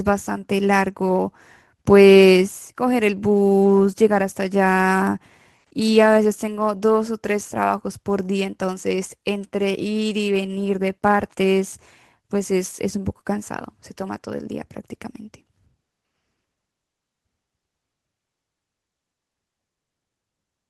bastante largo pues coger el bus, llegar hasta allá y a veces tengo dos o tres trabajos por día, entonces entre ir y venir de partes, pues es, es un poco cansado, se toma todo el día prácticamente.